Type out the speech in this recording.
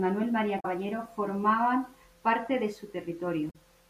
Manuel María Caballero formaban parte de su territorio.